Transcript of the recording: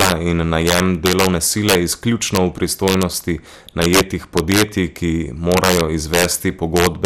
in najem delovne sile izključno v pristojnosti najetih podjetij, ki morajo izvesti pogodbeno